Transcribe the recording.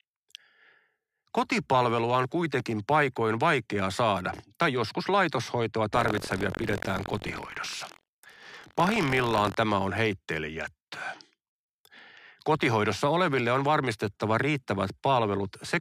Kotipalvelua on kuitenkin paikoin vaikea saada, tai joskus laitoshoitoa tarvitsevia pidetään kotihoidossa. Pahimmillaan tämä on heitteille jättöä. Kotihoidossa oleville on varmistettava riittävät palvelut sekä